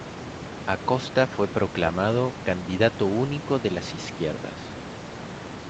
Acosta fue proclamado "Candidato Único de las Izquierdas".